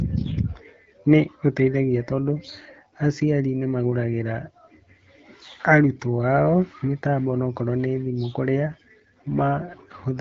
nĩũndũ nĩmagũragĩra arutwo ao mĩtambo ona akorwo nĩ thimũ kũrĩa mahũthagĩra